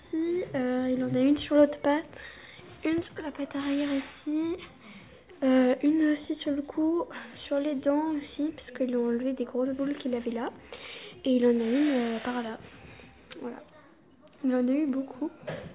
ici. Euh, il en a une sur l'autre patte, une sur la patte arrière ici, euh, une aussi sur le cou, sur les dents aussi, parce qu'ils ont enlevé des grosses boules qu'il avait là. Et il en a une euh, par là. Voilà. Il en a eu beaucoup.